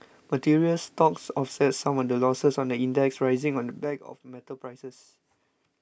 materials stocks offset some of the losses on the index rising on the back of metals prices